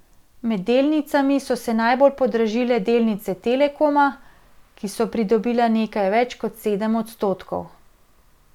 Med delnicami so se najbolj podražile delnice Telekoma, ki so pridobile nekaj več kot sedem odstotkov.